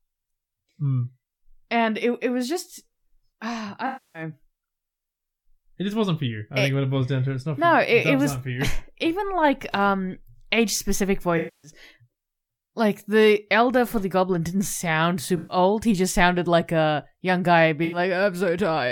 Mm. And it it was just uh, I know. It just wasn't for you. I it, think when it boils down to, it's not. no, you. it, it was, you. even like um age specific voices like the elder for the goblin didn't sound super old. He just sounded like a young guy being like, "I'm so tired,"